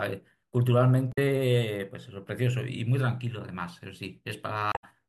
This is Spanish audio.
ver, culturalmente, pues eso, precioso y muy tranquilo además, eso sí, es para,